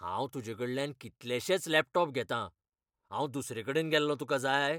हांव तुज़ेकडल्यान कीतलेशेच लॅपटॉप घेतां. हांव दुसरेकडेन गेल्लो तुकां जाय?